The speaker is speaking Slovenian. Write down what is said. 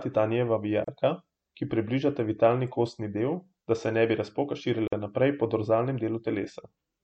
titanijeva vijaka, ki približata vitalni kostni del, da se ne bi razpoka širila naprej po dorzalnem delu telesa.